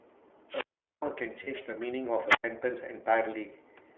can change the meaning of A sentence entirely